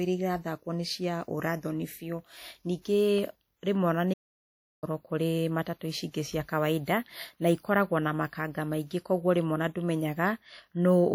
iria irathakwo kuo nĩ cia ũra thoni biũ. Ningĩ rĩmwe nĩ goro kũrĩ matatũ ici ingĩ cia kawainda, na ikoragwo na makanga maingĩ koguo rĩmwe ndũmenyaha nũũ